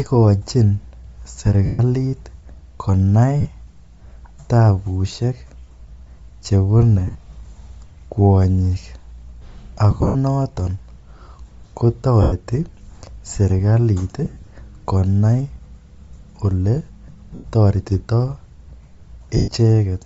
Ikochin serkalit konai tabusiek chebune kwonyik, akonoton kotoreti serkalit konai kole oletoretito icheget,